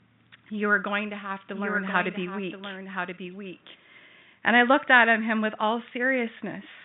You are going to have to learn how to be weak. And I looked at him with all seriousness,